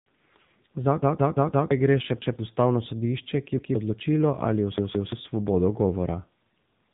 Zakon sedaj gre še pred ustavno sodišče, ki bo odločilo, ali je v skladu s svobodo govora.